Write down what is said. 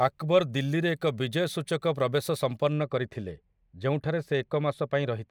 ଆକ୍ବର୍ ଦିଲ୍ଲୀରେ ଏକ ବିଜୟସୂଚକ ପ୍ରବେଶ ସମ୍ପନ୍ନ କରିଥିଲେ, ଯେଉଁଠାରେ ସେ ଏକ ମାସ ପାଇଁ ରହିଥିଲେ